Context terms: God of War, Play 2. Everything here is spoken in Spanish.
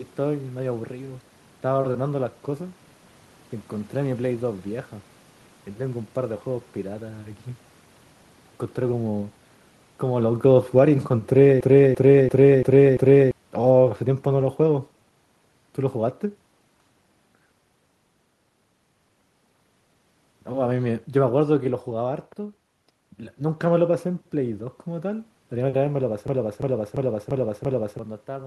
estoy medio aburrido. Estaba ordenando las cosas y encontré mi Play 2 vieja. Y tengo un par de juegos piratas aquí. Encontré como, como los God of War y encontré, Oh, hace tiempo no lo juego. ¿Tú lo jugaste? No, a mí me- yo me acuerdo que lo jugaba harto. La- Nunca me lo pasé en Play 2 como tal. La primera vez me lo pasé cuando estaba